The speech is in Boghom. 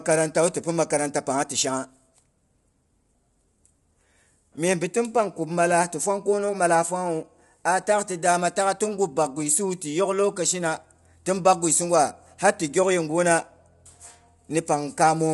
makarantawu tipi makaranta. Pangha ti shangha. Mye bi tin pang kubmala, ti fang khonok mala fangha wu a tak ti dama ta'kgha tin gum bak gwisi wu ti yok lokashina tin bak gwisi ngwa har ti gyok yeguna, ni pang kamom